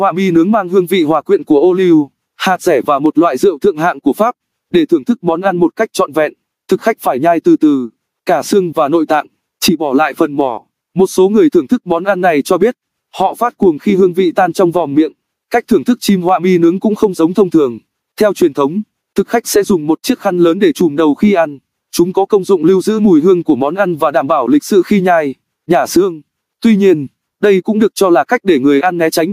Họa mi nướng mang hương vị hòa quyện của ô liu, hạt rẻ và một loại rượu thượng hạng của Pháp. Để thưởng thức món ăn một cách trọn vẹn, thực khách phải nhai từ từ cả xương và nội tạng, chỉ bỏ lại phần mỏ. Một số người thưởng thức món ăn này cho biết, họ phát cuồng khi hương vị tan trong vòm miệng. Cách thưởng thức chim hoa mi nướng cũng không giống thông thường. Theo truyền thống, thực khách sẽ dùng một chiếc khăn lớn để chùm đầu khi ăn. Chúng có công dụng lưu giữ mùi hương của món ăn và đảm bảo lịch sự khi nhai, nhả xương. Tuy nhiên, đây cũng được cho là cách để người ăn né tránh